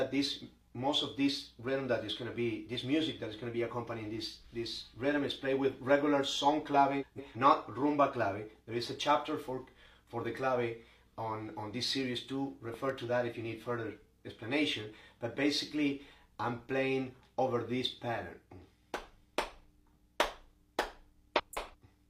this most of this rhythm that is going to be this music that is going to be accompanying this this rhythm is played with regular son clave not rumba clave there is a chapter for for the clave on, on this series too. Refer to that if you need further explanation. But basically, I'm playing over this pattern.